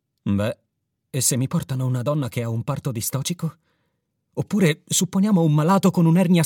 Beh, e se mi portano una donna che ha un parto distocico? Oppure supponiamo un malato con un'ernia